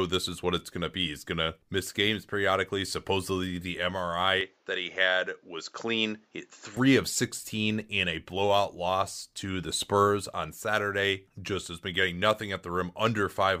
this is what it's going to be. He's going to miss games periodically. Supposedly, the MRI that he had was clean. He hit three of 16 in a blowout loss to the Spurs on Saturday. Just has been getting nothing at the rim, under 500